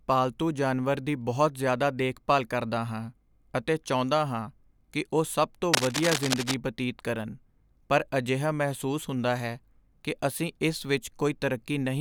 ਪਾਲਤੂ ਜਾਨਵਰ ਦੀ ਬਹੁਤ ਜ਼ਿਆਦਾ ਦੇਖਭਾਲ ਕਰਦਾ ਹਾਂ ਅਤੇ ਚਾਹੁੰਦਾ ਹਾਂ ਕਿ ਉਹ ਸਭ ਤੋਂ ਵਧੀਆ ਜ਼ਿੰਦਗੀ ਬਤੀਤ ਕਰਨ, ਪਰ ਅਜਿਹਾ ਮਹਿਸੂਸ ਹੁੰਦਾ ਹੈ ਕਿ ਅਸੀਂ ਇਸ ਵਿੱਚ ਕੋਈ ਤਰੱਕੀ ਨਹੀਂ